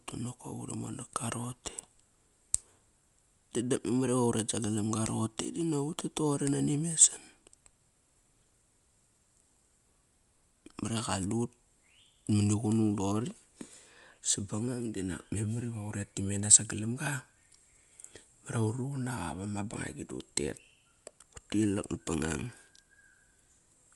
banokop uri monak ka roqote. Dop memar iva uret sagalam ga roqote. Dop memar iva uret sagalam ga roqote dinak utet toqori nani mesan. Mara qalut mani qunung doqori, sabangang dinak memar iva uret tamena sagalam ga, Mamar vu ruqun naqa vama bangagi dut tet. Utilak napangang.